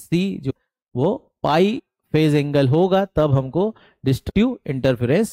सी जो वो पाई phase angle होगा तब हमको डिस्ट्रक्टिव इंटरफेरेंस